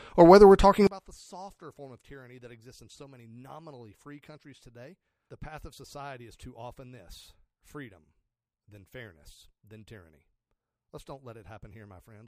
or whether we're talking about the softer form of tyranny that exists in so many nominally free countries today, the path of society is too often this freedom, then fairness, then tyranny. Let's don't let it happen here, my friends.